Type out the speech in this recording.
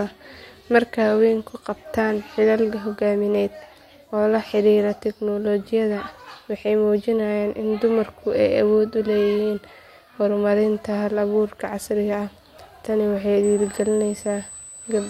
Markay haweenku qabtaan xilal hoggaamineed oo la xiriira tignoolajiyada waxay muujiyaan in dumarku ay awood u leeyihiin horumarinta hal abuurka casriga ah. Tani waxay dhiirigelinaysaa